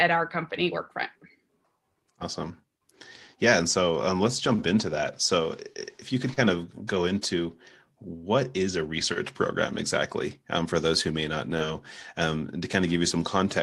at our company, Workfront. Awesome. Yeah, and so um, let's jump into that. So, if you could kind of go into what is a research program exactly um, for those who may not know um, to kind of give you some context